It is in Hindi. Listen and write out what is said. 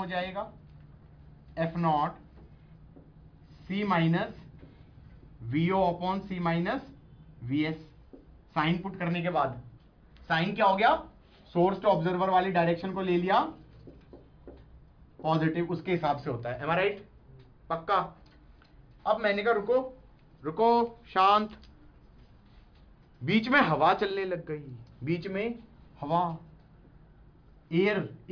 जाएगा F not c minus v o upon c minus v s sign put करने के बाद साइन क्या हो गया सोर्स टू ऑब्जर्वर वाली डायरेक्शन को ले लिया पॉजिटिव उसके हिसाब से होता है एम राइट पक्का अब मैंने कहा रुको रुको शांत बीच में हवा चलने लग गई बीच में हवा एयर